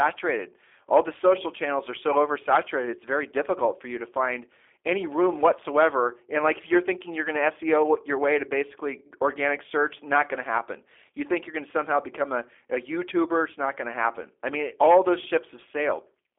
oversaturated. All the social channels are so oversaturated. It's very difficult for you to find any room whatsoever. And like if you're thinking you're going to SEO your way to basically organic search, not going to happen. You think you're going to somehow become a, a YouTuber, it's not going to happen. I mean, all those ships have sailed